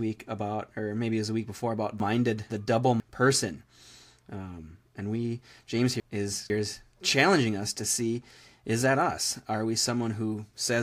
week about, or maybe it was a week before, about the double-minded person. Um, and we, James here, is is challenging us to see: is that us? Are we someone who says